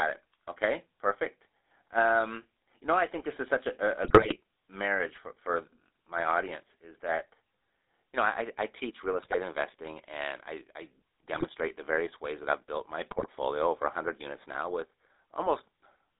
it. Okay, perfect. Um, you know, I think this is such a, a great marriage for, for my audience is that, you know, I, I teach real estate investing and I, I demonstrate the various ways that I've built my portfolio over 100 units now with almost